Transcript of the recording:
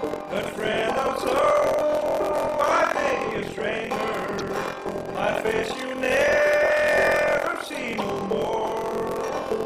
But friend, also I may be a stranger, my face you never mercy no more.